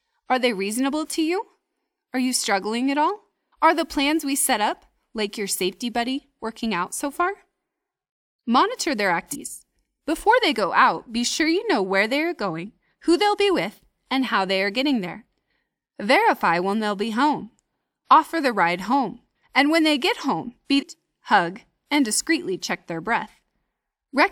Are they reasonable to you? Are you struggling at all? Are the plans we set up, like your safety buddy, working out so far? Monitor their activities. Before they go out, be sure you know where they are going, who they'll be with, and how they are getting there. Verify when they'll be home. Offer the ride home. And when they get home, be greet, hug, and discreetly check their breath.